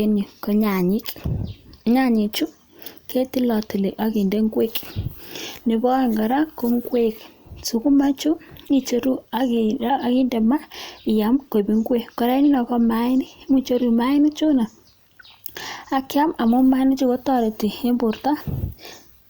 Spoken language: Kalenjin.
eng yu ko nanyik, nyanyichu ketilatili akindee ingwek. Nebo aeng kora ko ingwek, sukumaichu icheru akinde maa akiam koek ingwek, alak ko maainik, icheru akiam amun mayainichu kotoreti eng borto.